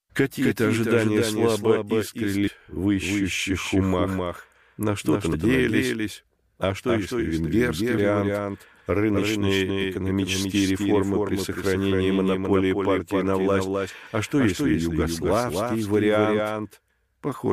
Какие-то ожидания слабо искрились в ищущих умах, на что-то надеялись, а что если венгерский вариант, рыночные экономические реформы при сохранении монополии партии на власть? А что если югославский вариант, похожий